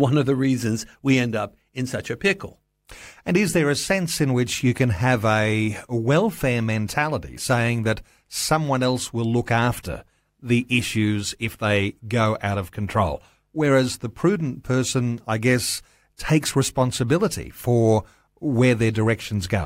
one of the reasons we end up in such a pickle. And is there a sense in which you can have a welfare mentality, saying that someone else will look after the issues if they go out of control? Whereas the prudent person, I guess, takes responsibility for where their direction's